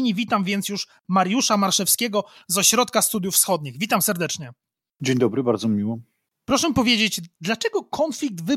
linii witam więc już Mariusza Marszewskiego z Ośrodka Studiów Wschodnich. Witam serdecznie. Dzień dobry, bardzo miło. Proszę powiedzieć, dlaczego konflikt